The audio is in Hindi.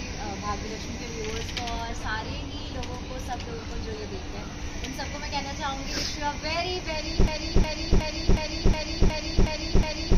भाग्य भाग्यलक्ष्मी के व्यूअर्स को और सारे ही लोगों को सब लोगों को जो ये देखते हैं कहना चाहूंगी wish you are very very